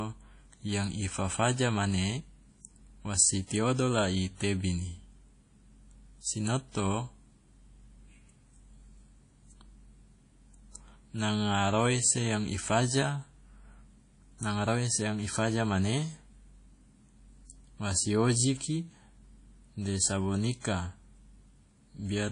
yang i fafaja mane wasi tiodo la i tebini. Sinoto, nanga roese yang i faja nanga roese yang i faja mane wasi ojiki de sabun ika biar